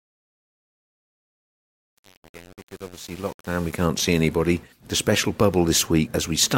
Right, this week you're stuck with the in house team again because obviously lockdown, we can't see anybody. The special bubble this week as we